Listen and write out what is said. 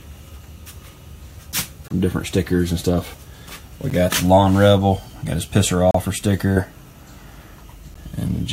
from different stickers and stuff. We got the Lawn Rebel. got his Pisser Offer sticker. And